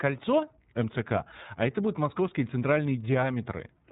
кольцо МЦК, а это будут московские центральные диаметры. Ой,